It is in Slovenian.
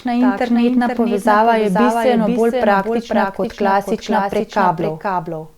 Takšna internetna povezava je bistveno bolj praktična kot klasična prek kablov.